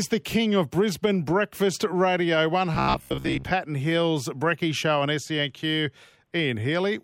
the king of Brisbane breakfast radio, one half of the Patton Hills Brekkie Show on SENQ. Ian Healy,